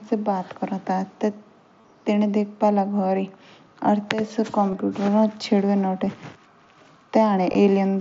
से बात करो या तेस्के बेरी बी बटन जा दबी। तेई एलियां